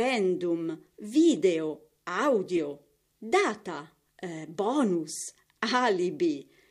referendum, video, audio, data, eh, bonus, alibi,